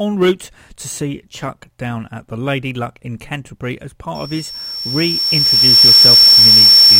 en route to see Chuck down at the Lady Luck in Canterbury as part of his Reintroduce Yourself Mini